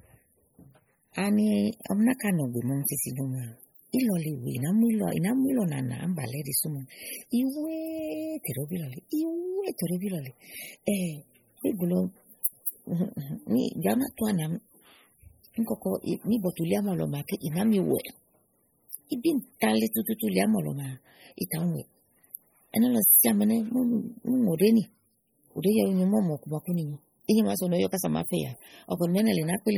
Ani ɔmi náka nɔ̀gbè màa ɔmi sisi nyo maa ílɔ le wèe ì nàá mu ì nàá mu ílɔ̀ nànà ámìbàlɛ́ ɛɖi sú màa ìyì wèe tè ì ɖòó bu ílɔ̀ lèe. ìyì wèe tè ì ɖòó bu ílɔ̀ lèe bégù lɔ bìà bá tu ànàɔmi úni kɔkɔ míì bɔ̀tuu li ámɔ̀lɔ màaké ì nàá mi wɛ̀ɛ, íbíìntã le tututu lìi ámɔ̀lɔ maa, ìtà mi wɛ̀ɛ̀ íbíìntã le tututu lìi nì. ù ɖèé yi ɔyu nyo mɔ́ɔ̀mù ɔku maké úni nyo ínye à màá sonì óyo kása à màá fe yàaa, ɔ̀gɔ̀nì màa ínɛ̀ lèe nàáá kpeliɔ̀mì